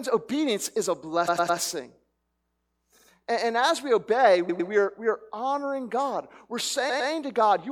obedience is a blessing. And, and as we obey, we are, we are honoring God. We're saying to God, You